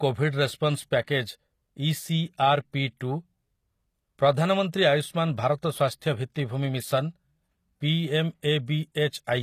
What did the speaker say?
Covid response package 'E C R P two', ପ୍ରଧାନମନ୍ତ୍ରୀ ଆୟୁଷ୍ମାନ୍ ଭାରତ ସ୍ୱାସ୍ଥ୍ୟ ଭିତ୍ତିଭୂମି mission 'P M A B H I